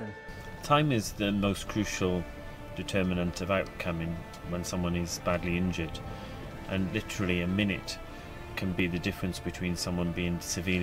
Time is the most crucial determinant of outcome in when someone is badly injured and literally a minute can be the difference between someone being severely